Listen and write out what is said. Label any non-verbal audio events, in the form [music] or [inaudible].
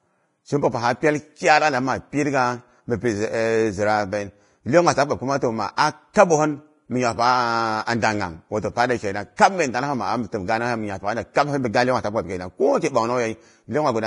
[unintelligible] lyong nyima tak kpab kuma toh ma'a kabohin nyangpyok'gha a dang nyang, wato fada kenang kab me dangnang hang ma a mi tima mi nyang pyok'gha da, gaan nohin mi nyang pyok gada hinbi hin kenang. Ko gwata bang nong ye lyong ngwa